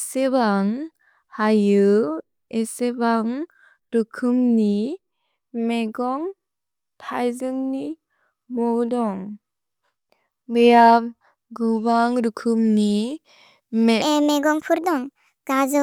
जेसेबन्ग् हयु एसेबन्ग् रुकुम्नि मेगोन्ग् तैजुन्ग्नि मोगुदोन्ग्। मेअब् गुबन्ग् रुकुम्नि मे ए मेगोन्ग् फुर्दोन्ग्। गजोर्,